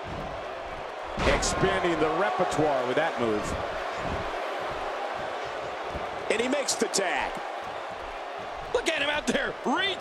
expanding the repertoire with that move. And he makes the tag. Look at him out there reaching